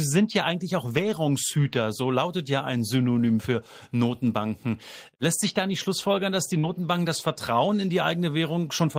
sie sind ja eigentlich auch Währungshüter, so lautet ja ein Synonym für Notenbanken. Lässt sich da nicht schlussfolgern, dass die Notenbanken das Vertrauen in die eigene Währung schon